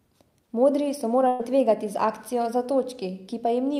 Modri so morali tvegati z akcijo za točki, ki pa jim ni